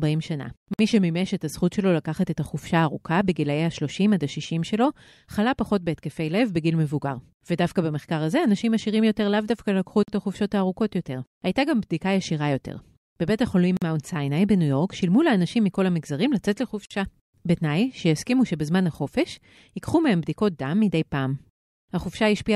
40 שנה. מי שמימש את הזכות שלו לקחת את החופשה הארוכה בגילאי ה-30 עד ה-60 שלו, חלה פחות בהתקפי לב בגיל מבוגר. ודווקא במחקר הזה, אנשים עשירים יותר לאו דווקא לקחו את החופשות הארוכות יותר. הייתה גם בדיקה ישירה יותר. בבית החולים מאונט סיני בניו יורק שילמו לאנשים מכל המגזרים לצאת לחופשה, בתנאי שיסכימו שבזמן החופש ייקחו מהם בדיקות דם מדי פעם. החופשה השפיעה